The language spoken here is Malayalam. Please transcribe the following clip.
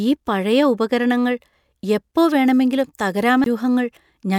ഈ പഴയ ഉപകരണങ്ങൾ എപ്പോ വേണമെങ്കിലും തകരാമെന്ന അഭ്യൂഹങ്ങൾ ഞാൻ